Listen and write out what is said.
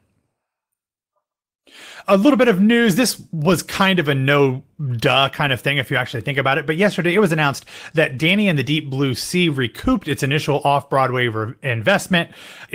A little bit of news. This was kind of a no duh kind of thing if you actually think about it. But yesterday it was announced that Danny and the Deep Blue Sea recouped its initial off Broadway re- investment.